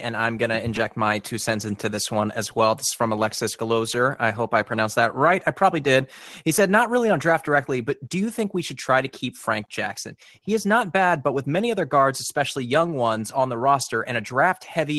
and I'm going to inject my two cents into this one as well. This is from Alexis Galozer. I hope I pronounced that right. I probably did. He said, Not really on draft directly, but do you think we should try to keep Frank Jackson? He is not bad, but with many other guards, especially young ones on the roster, and a draft heavy